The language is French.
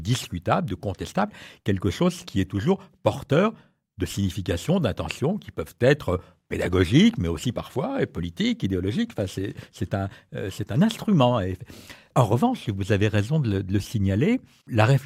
discutable, de contestable, quelque chose qui est toujours porteur de significations, d'intentions qui peuvent être euh, pédagogiques, mais aussi parfois euh, politiques, idéologiques. Enfin, c'est un, euh, c'est un instrument. En revanche, vous avez raison de le, signaler, la